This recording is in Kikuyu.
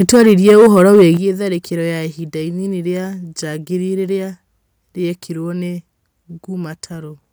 Nĩtwarĩrĩirĩe ũhoro wĩgĩe tharĩkĩro ya ihinda inini rĩa njangirĩ rĩrĩa rĩekirwo nĩ ngũmataru.